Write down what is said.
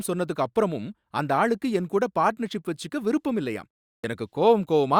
சொன்னதுக்கு அப்பறமும் அந்த ஆளுக்கு என் கூட பார்ட்னர்ஷிப் வச்சிக்க விருப்பம் இல்லையாம், எனக்கு கோவம் கோவமா